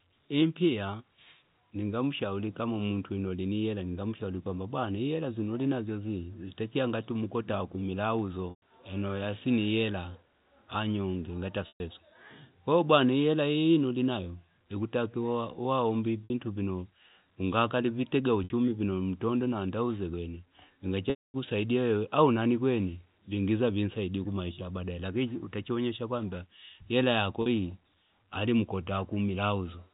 impi ningamshauri kwamba bwana iyela zino ulinazyo zizitachiya ngati mkota wakumila auzo yano yasi ni hela anyonge ngati sweswe ko bwana iyela iya ino ulinayo chikutakiwa waomba vintu vino ungakala vitenauchumi mtondo na wandauze kwene vingavikusaidia wewe au nani kwene vingizavisaidia kumaisha ya badaye lakini utachonyesha kwamba hela yako hii ali mkoto wa kumila auza